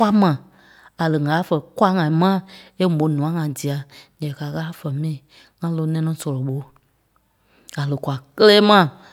kwaa ma. A li Ŋâla fɛli kwàa ŋa maa ímo nûa ŋai dia nyɛɛ ka Ɣâla fɛli mi ŋa lóŋ nɛloŋ sɔlɔ ɓô. A li kwaa kélee mai,